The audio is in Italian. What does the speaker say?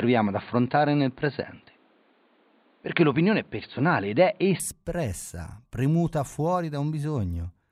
troviamo ad affrontare nel presente. Perché l'opinione è personale ed è espressa, premuta fuori da un bisogno.